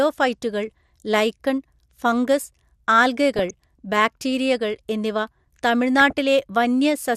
ബ്രയോഫൈറ്റുകൾ, lichen, fungus, ആൽഗകൾ, ബാക്ടീരിയകൾ എന്നിവ തമിഴ്‌നാട്ടിലെ വന്യ